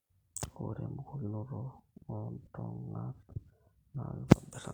Ore ebukokinoto oo ntongat na kitobiraa